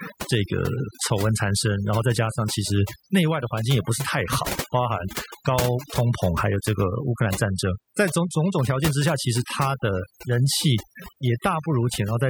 这个丑闻缠身，然后再加上其实内外的环境也不是太好，包含高通膨，还有这个乌克兰战争，在种种种条件之下，其实他的人气也大不如前，然后再